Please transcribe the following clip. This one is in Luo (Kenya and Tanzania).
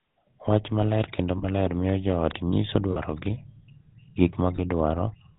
Wach maler kendo maler miyo jo ot nyiso dwarogi, gik ma gidwaro,